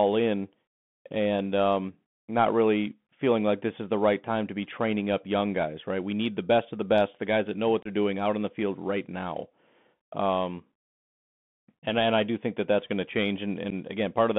all in and um, not really feeling like this is the right time to be training up young guys. Right, we need the best of the best, the guys that know what they're doing out on the field right now. Um, and and I do think that that's going to change. And, and again, part of